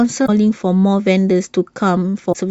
Council calling for more vendors to come forward